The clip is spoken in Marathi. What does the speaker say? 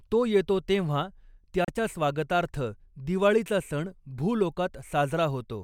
तो येतो तेंव्हा त्याच्या स्वागतार्थ दिवाळीचा सण भूलोकात साजरा होतो.